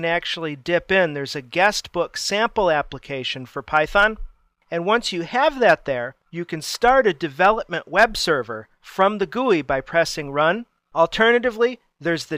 actually dip in. There's a guestbook sample application for Python. And once you have that there, you can start a development web server from the GUI by pressing run. Alternatively, there's the